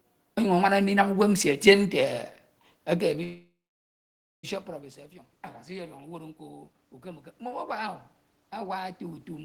onyuñ anwanade ndinam uwem nsie etie nte eke Bishop professor Effiong Abasi iyedioñ owu oro nko. ukem ukem min owu awak o awak tutu mone owu ke uwem nu